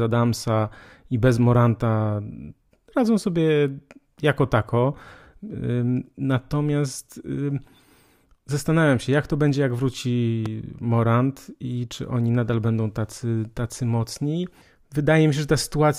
Adamsa i bez Moranta radzą sobie jako tako. Natomiast zastanawiam się, jak to będzie, jak wróci Morant i czy oni nadal będą tacy, tacy mocni. Wydaje mi się, że ta sytuacja,